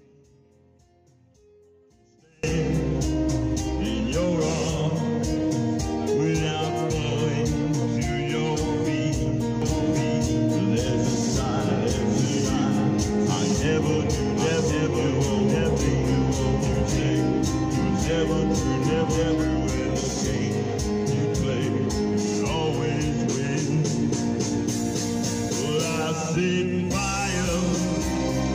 you never do You say are never true, never true in the game you play. You always win. Well, I fire to